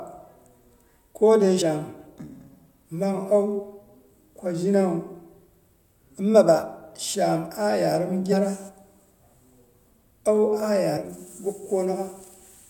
kode shaam mang au kwo zhinawu, mimaba shaam ay arim gyara. An a yarim guk kwonokgha